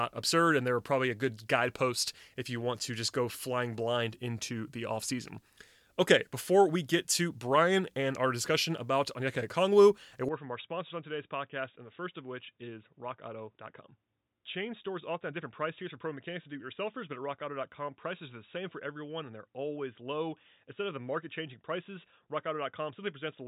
absurd, and they're probably a good guidepost if you want to just go flying blind into the off season. Okay, before we get to Brian and our discussion about Onyeka Okongwu, a word from our sponsors on today's podcast, and the first of which is RockAuto.com. Chain stores often have different price tiers for pro mechanics to do it yourselfers, but at rockauto.com, prices are the same for everyone and they're always low. Instead of the market changing prices, rockauto.com simply presents the